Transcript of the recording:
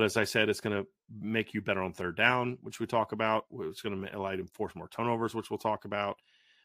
as I said, it's going to make you better on third down, which we talk about. It's going to allow you to force more turnovers, which we'll talk about.